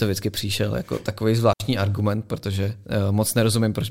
to vždycky přišel jako takový zvláštní argument, protože uh, moc nerozumím, proč by